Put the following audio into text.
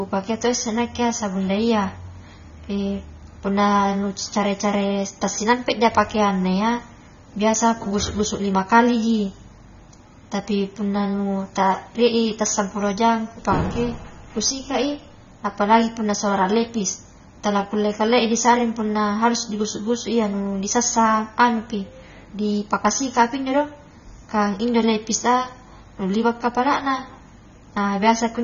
kupakea to isse nakke iya sabun daia, punna nu care-care ta sinampeja pakeanna iya biasa kugusu-gusu limakaliji, tapi punna nu ta rie i sampulong jam kupake, kusikai, apalagi punna salora lepis, tala kulle kalea i disaring punna harus digusu-gusu iya, nu disassa anupi dipakasikapi injo do, ka injo lepis a nu liba kapalana nah biasa